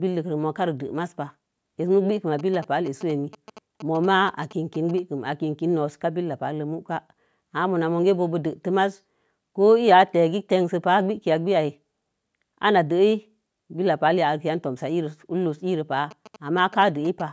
billək. Nok kwermi ma billək pa ēsəpa mo'oma a kin gwinkin mii ko billək pale'e mukə. Ama ma mo̱o̱ gebo̱o̱ deige masa̱. boo i ēyaia'ata̱tin tosipa anadei billək pa ma yarilek yamne tosaire si ire pah ka ma duhar ba.